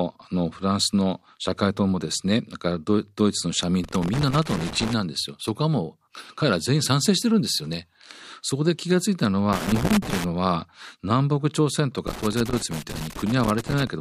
あのフランスの社会党もですねだからドイツの社民党みんな NATO の一員なんですよ。そこはもう彼ら全員賛成してるんですよね。そこで気がついたのは日本っていうのは南北朝鮮とか東西ドイツみたいに国は割れてないけど